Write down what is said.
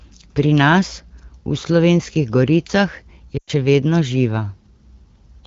Pri nas, v Slovenskih Goricah, še vedno živa.